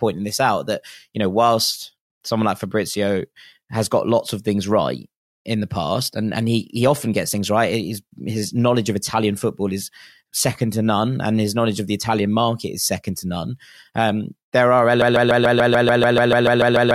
pointing this out that you know whilst someone like Fabrizio has got lots of things right in the past, and and he he often gets things right. His his knowledge of Italian football is second to none, and his knowledge of the Italian market is second to none. Um, there are elements